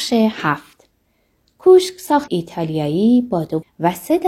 هفت کوشک ساختمون ایتالیایی با دو و سه